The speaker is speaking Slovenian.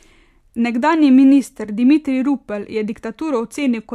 Nekdanji minister Dimitrij Rupel je diktaturo ocenil